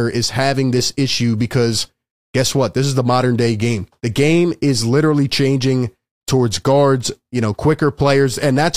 is having this issue because guess what? This is the modern day game. The game is literally changing towards guards, you know, quicker players. And that's